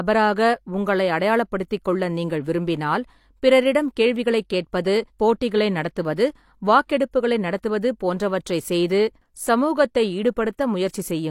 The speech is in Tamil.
நபராக உங்களை அடையாளப்படுத்திக்கொள்ள நீங்கள் விரும்பினால், பிறரிடம் கேள்விகளைக் கேட்பது, போட்டிகளை நடத்துவது, வாக்கெடுப்புகளை நடத்துவது போன்றவற்றைச் செய்து சமூகத்தை ஈடுபடுத்த முயற்சி